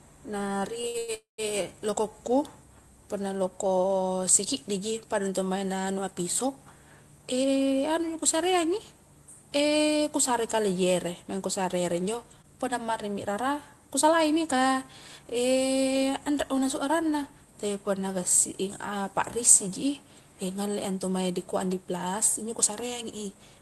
nah rie lokokku, punna loko sikiddiji pada ntu mae na anua piso, anuji kusareangi, kusare kaleji ere maing, kusare ere injo punna marimi rara kusalaimi kah aremo nasulu rarana, tapi punna gassi parisi ji i, angalenga ntua mae dikua andiplast injo kusareangi i,